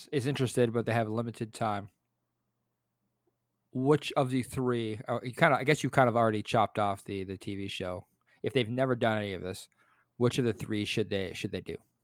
is interested but they have limited time. Which of the three? Oh, you kind of I guess you kind of already chopped off the the TV show. If they've never done any of this, which of the three should they should they do?